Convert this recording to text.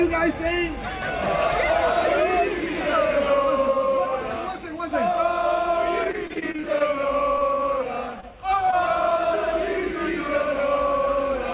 you guys saying?